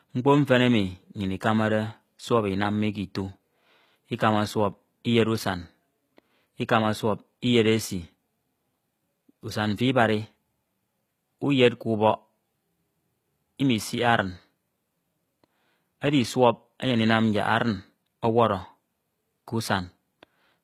mkpo mfen emi nnyin ikamade suọp inam mi kitu ikama suọp iyed usan, ikama suọp iyed esi usan mfo ibari uyed k'ubọk imisihe adin edi suọp enyen ndinam yak adin ọwọrọ kusan